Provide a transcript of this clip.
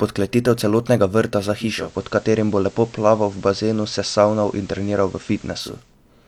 podkletitev celotnega vrta za hišo, pod katerim bo lepo plaval v bazenu, se savnal in treniral v fitnesu.